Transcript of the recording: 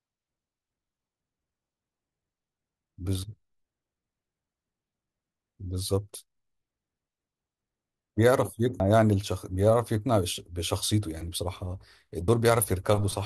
بز- بالظبط بيعرف يقنع يعني الشخ... بيعرف يقنع بش... بشخصيته يعني بصراحة الدور بيعرف يركبه صح